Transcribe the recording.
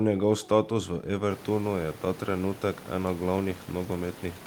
njegov status v Evertonu je ta trenutek ena glavnih nogometnih